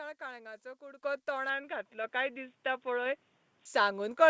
काळंगाचो कुडको तोंडांत घातलो काय दिसता पळय, सांगून